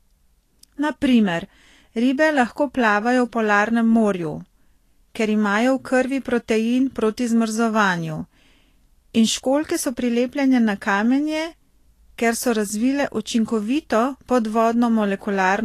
Na primer, ribe lahko plavajo v polarnem morju, ker imajo v krvi protein proti zmrzovanju, in školjke so prilepljene na kamenje, ker so razvile učinkovito podvodno molekularno